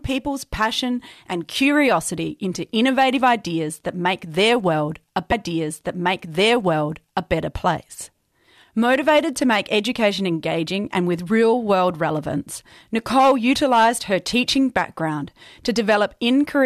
people's passion and curiosity into innovative ideas that make their world a better place. Motivated to make education engaging and with real world relevance, Nicole utilised her teaching background to develop in